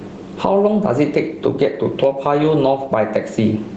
how long does it take to get to Toa Payoh North by taxi